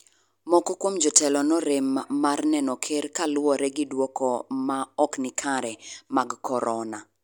Moko kuom jotelo norem mar neno ker kaluwore gi duoko mag ma ok ni kare mag kororna.